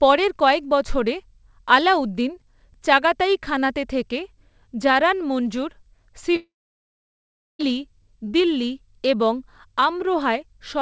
পরের কয়েক বছরে, আলাউদ্দিন চাগাতাই খানাতে থেকে জারান মঞ্জুর, কিলি, দিল্লি এবং আমরোহায়